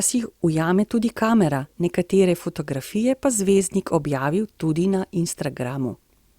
ujame tudi kamera, nekatere fotografije pa zvezdnik objavi tudi na Instagramu.